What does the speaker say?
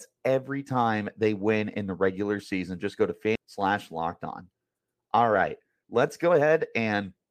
every time they win in the regular season. Just go to slash locked on. All right, let's go ahead and